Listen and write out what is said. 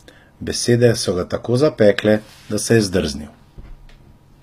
Besede so ga tako zapekle, da se je zdrznil.